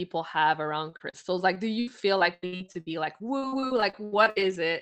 people have around crystals? Like, do you feel like we need to be like woo woo? Like, what is it